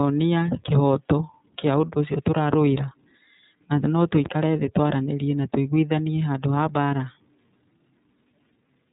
kĩhoto kĩa ũndũ ũcio tũrarũĩra. Na thĩ no tũĩkare thĩ tũaranĩrie na tũigwithanie handũ ha mbaara.